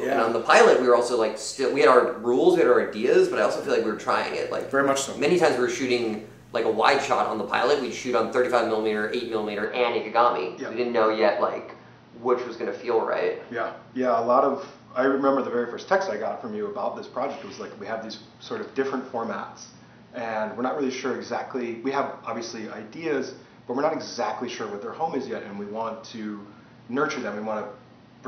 Yeah. And on the pilot, we were also like still we had our rules, we had our ideas, but I also feel like we were trying it. Like very much so. Many times we were shooting like a wide shot on the pilot. We'd shoot on 35 millimeter, 8 millimeter, and Ikegami. Yeah. We didn't know yet like which was going to feel right. Yeah, yeah. A lot of I remember the very first text I got from you about this project was like we have these sort of different formats, and we're not really sure exactly. We have obviously ideas, but we're not exactly sure what their home is yet, and we want to nurture them. We want to